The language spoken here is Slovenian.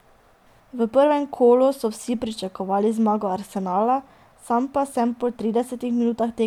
V prvem kolu so vsi pričakovali zmago Arsenala, sam pa sem po tridesetih minutah